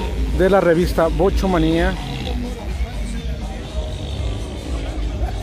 de la revista Bochomanía